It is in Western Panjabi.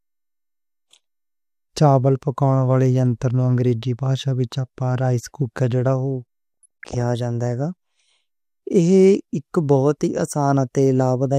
چاول پکاؤن والا یَنتَر انگریزی پاشا وِچ رائس کوکر کہیا جاندا ہے۔ ایہ اک بہت ہی آسان، اک